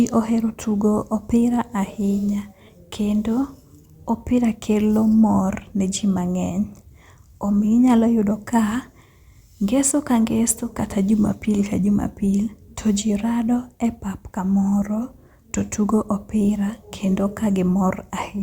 ohero tugo opira ahinya kendo opira kelo mor ne ji mang'eny. omi inyalo yudo ka ngeso ka ngeso kata jumapil ka jumapil to ji rado e pap kamoro to tugo opira kendo ka gimor